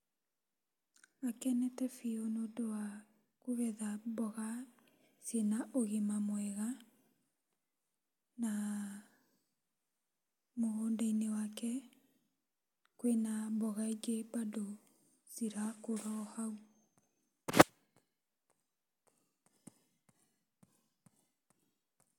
Akenete biũ nĩũndũ wa kũgetha mboga ciĩna ũgima mwega na mũgũnda-inĩ wake kwĩna mboga ingĩ bado cirakũra o hau.